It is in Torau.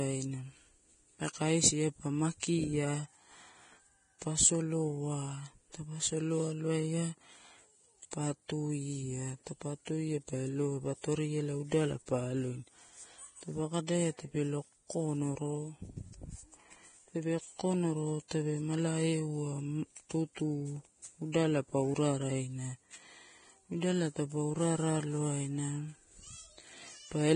ewaina, ka kaisia pa makia, pa soloa, taupe solo alowaia, pa atuia. Taupa atui a pa elo, pa toriaela udala pa aloina, taupa kadia tape lo kokonono, tape mala euwa tutu udala pa uraraina. Dala urara aloaina pa